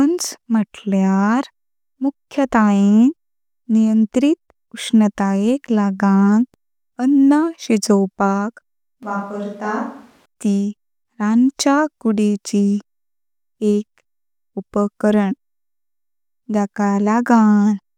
सायकल चलवपाक कणाक येयना तेंच्यानी गाड़ी चळवपाची न्हू। गाडी चळोंग जयी झाल्यार सायकल चळोंग योंग जयी झाल्यारात तुम्हका सपोर्ट मेइता। सायकल खूप मारक झाल्या आता पैली